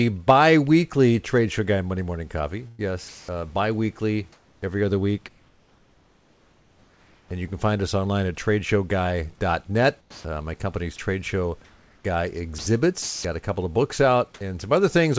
the bi weekly Trade Show Guy Monday Morning Coffee. Yes, uh, bi weekly, every other week and you can find us online at tradeshowguy.net. Uh, my company's Trade Show Guy Exhibits. Got a couple of books out and some other things